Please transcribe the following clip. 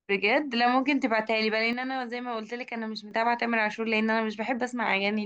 بجد لا ممكن تبعتها لي بقى لان انا زي ما قلت لك انا مش متابعه تامر عاشور لان انا مش بحب اسمع اغاني